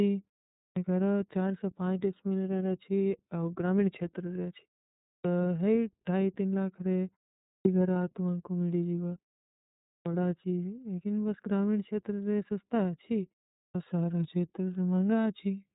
ଘରାର ଡିସ୍ମିଲ ରହା ଚୀ ଔର ଗ୍ରାମିନ ଛେତର ରହା ଚୀ, ତା ହୈ ଡାଈ ତିନ ଲାଗ ରହେ ଘରାର ଆତ୍ମାଂ କୁମିଡୀ ଜୀଵା ବଡା ଚୀ, ଏକିନ ବସ ଗ୍ରାମିନ ଛେତର ରହେ ସୁସ୍ତା ଚୀ ଔର ସାରା ଛେତର ରହେ ମଂଗା ଚୀ